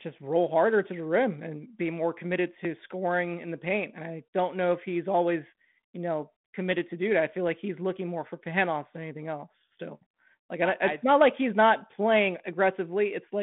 just roll harder to the rim and be more committed to scoring in the paint. And I don't know if he's always, you know, committed to do that. I feel like he's looking more for Panos than anything else still. Like, I, I, it's not like he's not playing aggressively. It's